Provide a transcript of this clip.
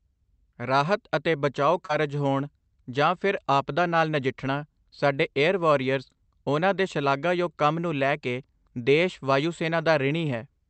ਰਾਹਤ ਅਤੇ ਬਚਾਓ ਕਾਰਜ ਹੋਣ ਜਾਂ ਫਿਰ ਆਪਦਾ ਨਾਲ ਨਜਿੱਠਣਾ, ਸਾਡੇ ਏਯਰ ਵੱਰਿਓਰਸ , ਉਨ੍ਹਾਂ ਦੇ ਸ਼ਲਾਘਾ ਯੋਗ ਕੰਮ ਨੂੰ ਲੈ ਕੇ ਦੇਸ਼, ਵਾਯੂ ਸੈਨਾ ਦਾ ਰਿਣੀ ਹੈ।